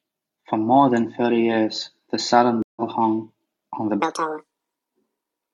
For more than thirty years, the silent bell hung on the bell tower.